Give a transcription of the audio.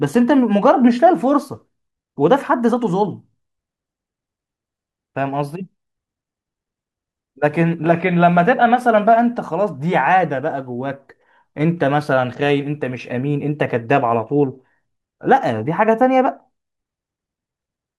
بس أنت مجرد مش لاقي الفرصة وده في حد ذاته ظلم فاهم قصدي؟ لكن لكن لما تبقى مثلا بقى أنت خلاص دي عادة بقى جواك أنت مثلا خاين أنت مش أمين أنت كذاب على طول لا دي حاجة تانية بقى